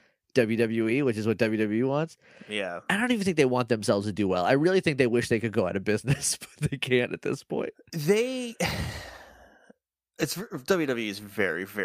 WWE, which is what WWE wants. Yeah. I don't even think they want themselves to do well. I really think they wish they could go out of business, but they can't at this point. They It's WWE is very very